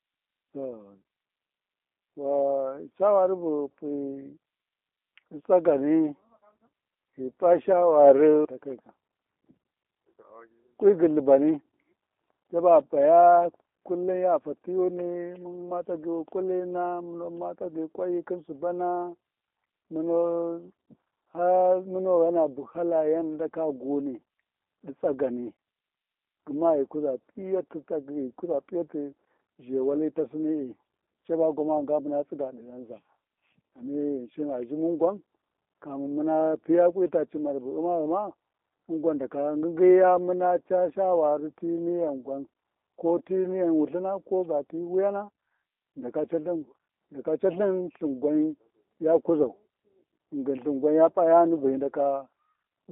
Na’am, shawari bu ghi pi ɗi tsagani ghi p'a shawari ƙwi gyullubani caba ghi P’aya, kullum ya fatiyuni mum U’mma tsagyi wi kulina, mun Umma tagyi kwanyi khin Subana, muna har mun ghana bu hala yandaka gunni ɗi tsagani, gma ghi kuʒa P’iati ʒhewali tasini’i caba gwamani ga muna tsiga ɗi ghanʒa wunu Ghinshin aʒhi mungwan, kaman mun piya tita cimar bu Vimmaghina, mun gwan ghi ndaka ngyinghiya mun caa shawari ti niyan gwai ko ti niyan wulthuna koga ni wuyana, ghi ndaka C’aLthin Lthin gwan ya kuzau, ghingin Lthin gwan ya p’a yan ya ndaka